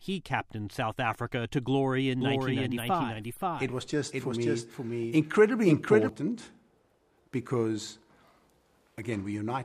He captained South Africa to glory in 1995. It was just, for me, incredibly important because, again, we united,